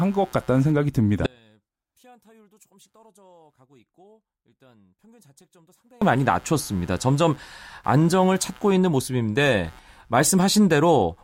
한 것 같다는 생각이 듭니다. 네. 피안 타율도 조금씩 떨어져 가고 있고 일단 평균 자책점도 상당히 많이 낮췄습니다. 점점 안정을 찾고 있는 모습인데 말씀하신 대로